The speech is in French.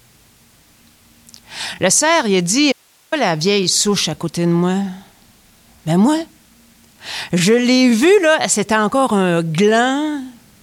Le cerf, il a dit vois la vieille souche à côté de moi Mais ben, moi, je l'ai vue, là, c'était encore un gland